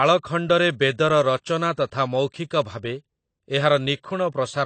କାଳଖଣ୍ଡରେ ବେଦର ରଚନା ତଥା ମୌଖିକ ଭାବେ ଏହାର ନିଖୁଣ ପ୍ରସାରଣ